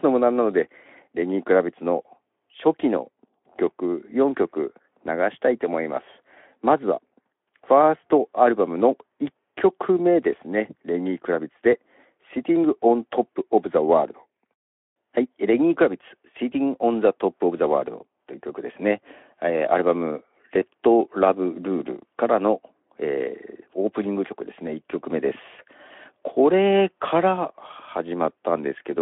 のもなんなので、レニー・クラビッツの初期の曲、4曲流したいと思います。まずは、ファーストアルバムの1曲目ですね。レニー・クラビッツで、Sitting on Top of the World。はい、レニー・クラビッツ、Sitting on the Top of the World という曲ですね。えー、アルバム、レッド・ラブ・ルールからの、えー、オープニング曲ですね。1曲目です。これから始まったんですけ